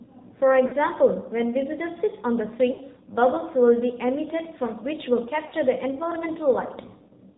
for example when visitors sit on the swing bubbles will be emitted from which will capture the environmental light